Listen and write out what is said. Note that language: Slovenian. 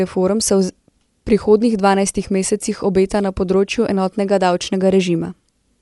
reform se v prihodnjih dvanajstih mesecih obeta na področju enotnega davčnega režima.